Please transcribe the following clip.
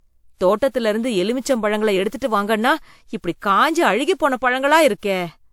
தோட்டத்துலருந்து எலுமிச்சம் பழங்கள எடுத்துட்டு வாங்கன்னா, இப்படி காய்ஞ்சு, அழுகிப் போன பழங்களா இருக்கே.